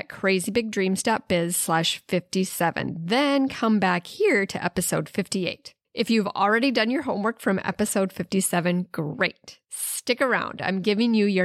crazybigdreams.biz slash 57. Then come back here to episode 58. If you've already done your homework from episode 57, great. Stick around. I'm giving you your